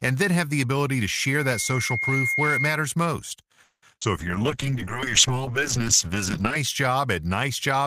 and then have the ability to share that social proof where it matters most. So if you're looking to grow your small business, visit Nice Job at